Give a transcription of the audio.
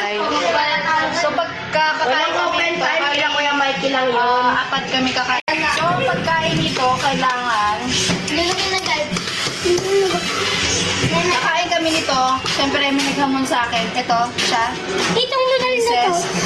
So, pagkakakain kami nito, kailangan ko yung Mikey lang yun. Uh, apat kami kakain. So, pagkain nito, kailangan... Nilugin na guys. Kakain kami nito. Siyempre, may naghamon sa akin. Ito, siya. Itong noodle na to.